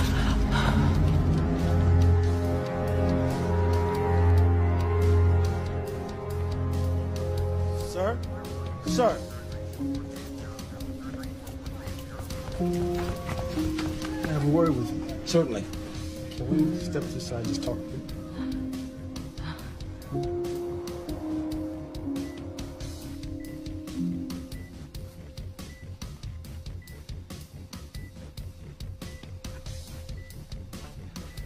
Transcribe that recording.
Sir? Sir. Can I have a word with you? Certainly. Can we step to the side and just talk